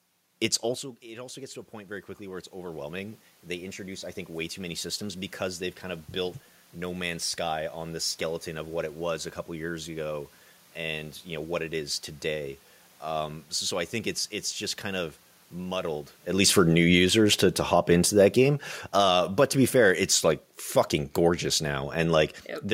it's also it also gets to a point very quickly where it's overwhelming. They introduce, I think, way too many systems because they've kind of built No Man's Sky on the skeleton of what it was a couple years ago, and you know what it is today. Um, so, so I think it's it's just kind of muddled, at least for new users to, to hop into that game. Uh, but to be fair, it's like fucking gorgeous now. And like yep. there,